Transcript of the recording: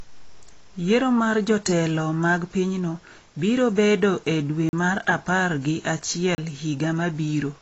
Yiero mar jotelo mag pinyno biro bedo e dwe mar apar gi achiel higa mabiro.